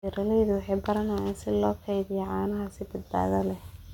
Beeraleydu waxay baranayaan sida loo kaydiyo caanaha si badbaado leh.